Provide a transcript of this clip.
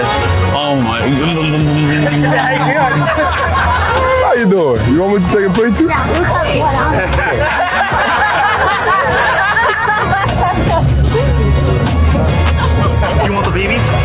Oh my. How you doing? You want me to take a picture? Yeah, you want the baby?